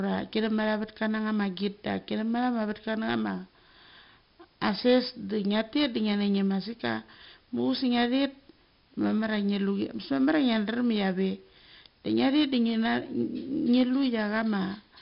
ura chitam ma tha vetka na nga ma git, da ki thamathama tha ma vetka na chama asesh de ngia tet de ngia nagim a sik cha muchus de ngia thet, mamar chia ngi luchi. Basmamar ia ngia daram chave. De ngia thet de ngi na ngi lue chia chama,